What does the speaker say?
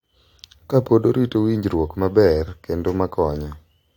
Ka pod orito winjruok maber kendo ma konyo.